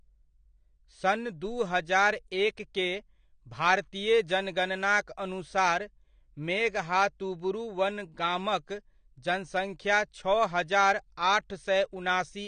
सन् दू हजार एक के भारतीय जनगणनाक अनुसार, मेघहातुबुरु वन गामक जनसङ्ख्या छओ हजार, आठ सय उनासी